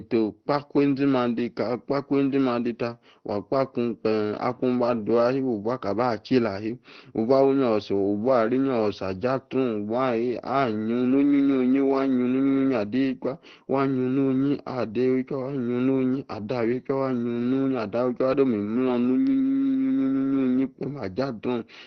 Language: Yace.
yeta okgba kwezi mande. Aka gba ikwezi mande ta wa kpa ikun gbem. Kunadowu ahii wu ba aka ba chi yela, wu bu awa inyi o̱so̱so̱ ta ja aha ong, ayu ni onyi onyi onyi. Wa yun ni oyin onyi ade yechwa wa yun onyi ade awi yechwa. Wa dom mle ni onyii onyi gbem ayi ata ong,